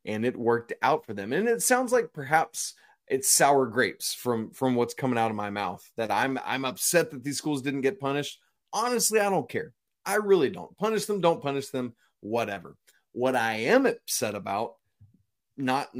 and it worked out for them. And it sounds like perhaps it's sour grapes from from what's coming out of my mouth that I'm I'm upset that these schools didn't get punished. Honestly, I don't care. I really don't. Punish them, don't punish them, whatever. What I am upset about, not